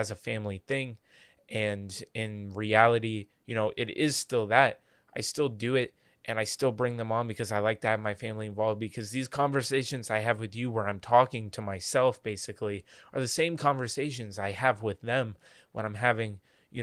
as a family thing. And in reality, you know, it is still that. I still do it and I still bring them on because I like to have my family involved because these conversations I have with you where I'm talking to myself basically are the same conversations I have with them when I'm having you